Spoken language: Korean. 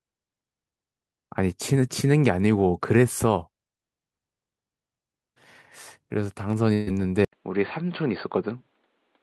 아니, 치는, 치는 게 아니고 그랬어. 그래서 당선이 됐는데 우리 삼촌이 있었거든.